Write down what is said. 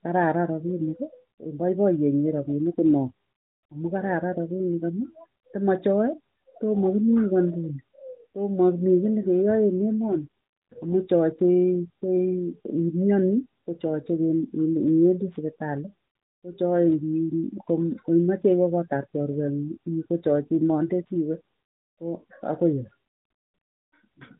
kararan rapinikii een paipayet nyuu erapinik kono. Amuu kararan rapinik amuu tomochoe tomakimii ing'wenynduni tomamii nekeyae en emanii amuu choe chee che imwanii kochoe chekem im iwendii sipitalii, kochoe ngi koimache kotap chorweng'uung'ii kochoe cheimandee chii iwee koo akoi yoe.